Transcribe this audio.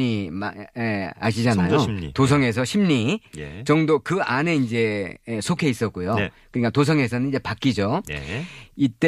심리 예, 아시잖아요. 성조 심리. 도성에서 예. 심리 예. 정도 그 안에 이제 속해 있었고요. 네. 그러니까 도성에서는 이제 바뀌죠. 네. 이때는